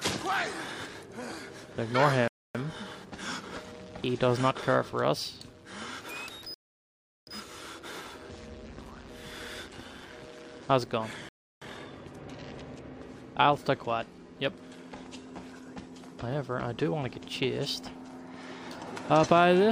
Ignore him. He does not care for us. How's it going? I'll stay quiet. Yep. However, I do want to get chased uh, by this